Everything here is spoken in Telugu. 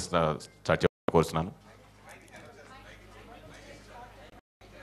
స్టార్ట్ కోరుతున్నాను